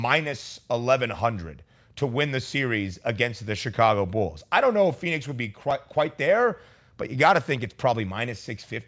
minus 1100 to win the series against the Chicago Bulls. I don't know if Phoenix would be quite there, but you got to think it's probably minus 650,